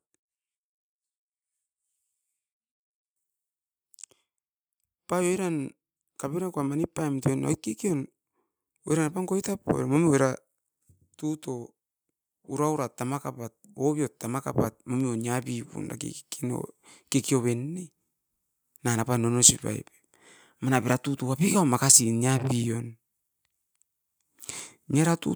Pau oiran kaperakoa manip paum toin ai kikiun oira pan koitap oimum era, tuto ura urat tamaka pat obiot tamaka pat monion ia pipun dakiki kinio. Kikioven ne nan apan nono isop ai, manap era tuto apikau makasi nia piran. Niara